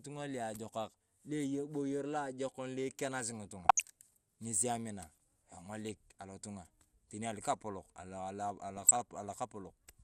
Ng'itunga luajokak lu eyei eboyer loa ajokon lo ekenasi ng’itung’a. Ng’esi amina, eng’olik alotung’a teni alukapolok alo alo alo alokapolak,